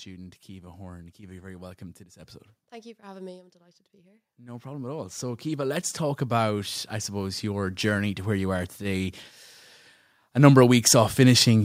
student Caoimhe Horan. Caoimhe, you're very welcome to this episode. Thank you for having me. I'm delighted to be here. No problem at all. So, Caoimhe, let's talk about, I suppose, your journey to where you are today. A number of weeks off finishing